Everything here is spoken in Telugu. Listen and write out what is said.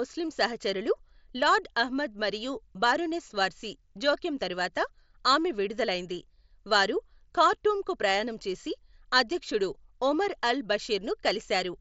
ముస్లిం సహచరులు, లార్డ్ అహ్మద్ మరియు బారోనెస్ వార్సీ జోక్యం తరువాత ఆమె విడుదలైంది, వారు ఖార్టూమ్కు ప్రయాణం చేసి అధ్యక్షుడు ఒమర్ అల్ బషీర్ని కలిశారు.